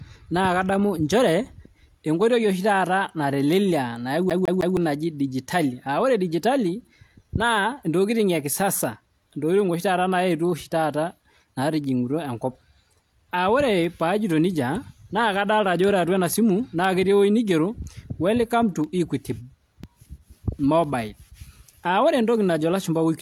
naa entoki nayawuaki oshi taata pee eitelelek asiai ntokitin edigitali ntokitin nayetuo oshi taa enkop aa ore paa ajoito nejia naa ore ena simu naa kigero[welcome to equity mobile aa ore entoki najo elashumba equity